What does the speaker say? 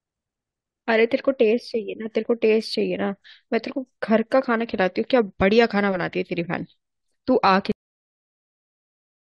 अरे तेरे को टेस्ट चाहिए ना तेरे को टेस्ट चाहिए ना मैं तेरे को घर का खाना खिलाती हूँ क्या बढ़िया खाना बनाती है तेरी बहन तू आ किसी